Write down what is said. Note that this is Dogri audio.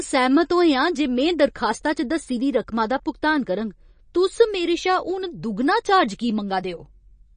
सैह्मत होए आं जे में दरखास्ता च दस्सी दी रकमा दा भुगतान करङ। तुस मेरे शा हून दुगना चार्ज की मंगा दे ओ?